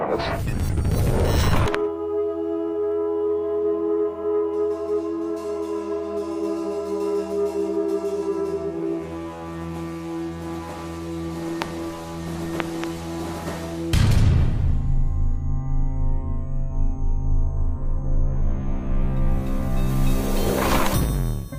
know. That's...